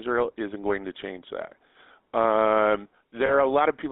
Israel isn't going to change that. Um, there are a lot of people.